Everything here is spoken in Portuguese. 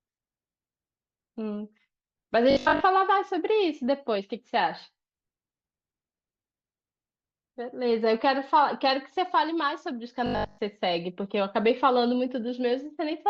Hum. Mas a gente pode falar mais sobre isso depois, o que que você acha? Beleza, eu quero falar, quero que você fale mais sobre os canais que você segue, porque eu acabei falando muito dos meus e você nem